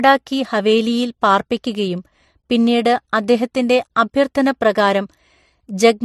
കി ഹവേലിയിൽ പാർപ്പിക്കുകയും പിന്നീട് അദ്ദേഹത്തിന്റെ അഭ്യർത്ഥന പ്രകാരം